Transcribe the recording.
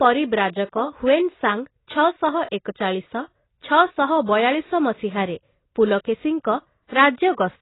ପରିବ୍ରାଜକ Xuanzang ଛଅଶହ ଏକଚାଳିଶ ଛଅଶହ ବୟାଳିଶ ମସିହାରେ ପୁଲକେଶୀଙ୍କ ରାଜ୍ୟ ଗସ୍ତ